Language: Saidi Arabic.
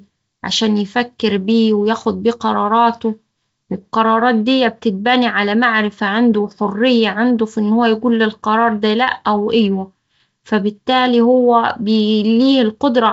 عشان يفكر بيه وياخد بيه قراراته والقرارات دي بتتبني على معرفة عنده وحرية عنده في إنه هوه يقول للقرار دا لأ أو إيوه. فبالتالي، هوه بي ليه القدرة